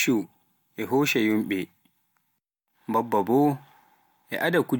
e hoshaa yimɓe, wamde e ada